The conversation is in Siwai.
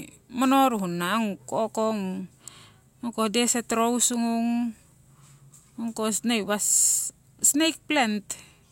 monoruhnara ong ko ngung desert rose ngung, ong ko noi uwa snake plant,